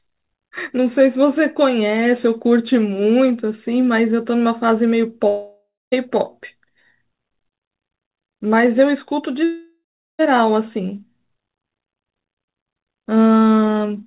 Não sei se você conhece ou curte muito, assim, mas eu tô numa fase meio pop, K-pop. Mas eu escuto de geral, assim. Ahn,